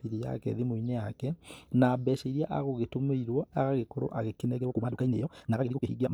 thiri yake thimũ-inĩ yake, na mbeca irĩa agũgĩtũmĩirwo agagĩkorwo agĩkĩnengerwo kuma nduka-inĩ ĩyo na agagĩthiĩ gũkĩhingia